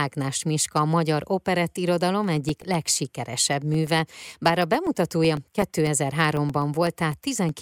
Mágnás Miska, a magyar operett irodalom egyik legsikeresebb műve, bár a bemutatója 2003-ban volt, tehát 19